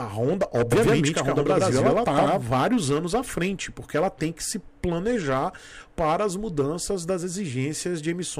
Honda, obviamente que a Honda Brasil ela tá vários anos à frente, porque ela tem que se planejar para as mudanças das exigências de emissões